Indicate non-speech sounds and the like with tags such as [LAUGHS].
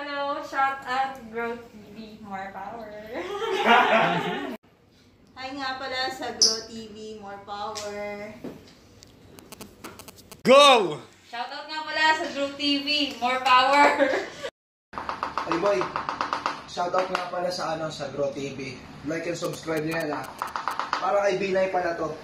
Hello, shout out Grow TV, more power. [LAUGHS] Hi nga pala sa Grow TV, more power. Go! Shout out na sa Group TV. More power! Hey [LAUGHS] boy, shoutout nga pala sa ano sa Grow TV. Like and subscribe nyo yan ha. Para kay Binay pala to.